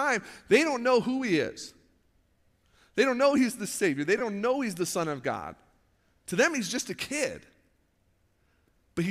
time, they don't know who he is. They don't know he's the Savior. They don't know he's the Son of God. To them, he's just a kid. But